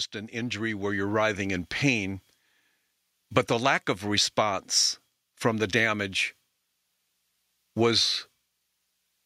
just an injury where you're writhing in pain, but the lack of response from the damage was